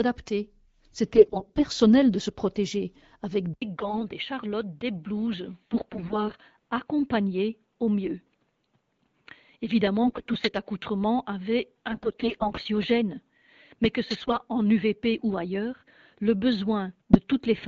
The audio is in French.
s'adapter. C'était au personnel de se protéger, avec des gants, des charlottes, des blouses, pour pouvoir accompagner au mieux. Évidemment que tout cet accoutrement avait un côté anxiogène, mais que ce soit en UVP ou ailleurs, le besoin de toutes les